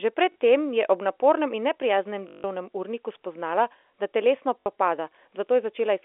Že pred tem je ob napornem in neprijaznem delovnem urniku spoznala, da telesno propada, zato je začela